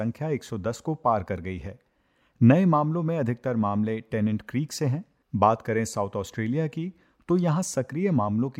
संख्या 110 को पार कर गई है नए मामलों में अधिकतर मामले टेनेंट क्रीक से हैं बात करें साउथ ऑस्ट्रेलिया की तो यहाँ सक्रिय मामलों की